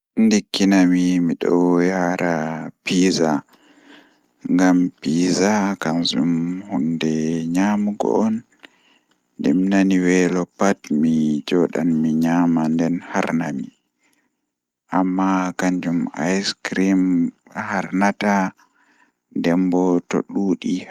Ndikkinami midon yaara piiza ngam piiza kanjum hunde nyaamugo on nde mi nani weelo pat mi joodan mi nyama nden harnami, amma kanjum icekrim harnata nden bo to duudi